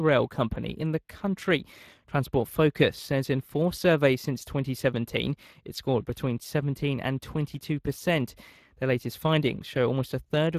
rail company in the country. Transport Focus says in four surveys since 2017, it scored between 17 and 22 percent. Their latest findings show almost a third